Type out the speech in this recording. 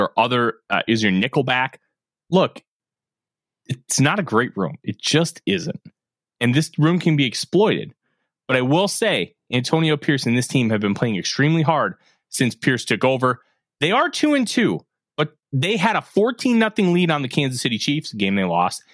your other uh, is your Nickelback. Look, it's not a great room. It just isn't. And this room can be exploited. But I will say, Antonio Pierce and this team have been playing extremely hard since Pierce took over. They are two and two, but they had a 14 nothing lead on the Kansas City Chiefs, the game they lost,